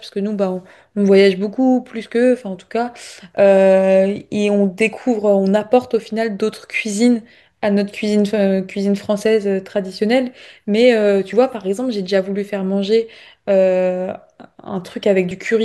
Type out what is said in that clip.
parce que nous, bah, on, on voyage beaucoup, plus qu'eux, enfin en tout cas. Euh, et on découvre, on apporte au final d'autres cuisines à notre cuisine, euh, cuisine française euh, traditionnelle. Mais euh, tu vois, par exemple, j'ai déjà voulu faire manger euh, un truc avec du curry